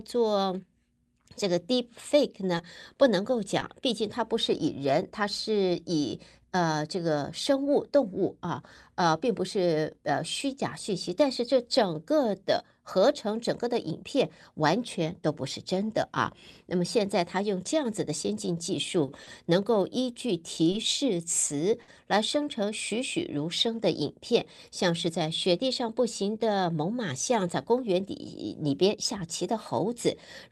做？这个 deep fake 呢，不能够讲，毕竟它不是以人，它是以。呃，这个生物动物啊，呃，并不是呃虚假信息，但是这整个的合成整个的影片完全都不是真的啊。那么现在他用这样子的先进技术，能够依据提示词来生成栩栩如生的影片，像是在雪地上步行的猛犸象，在公园里里边下棋的猴子。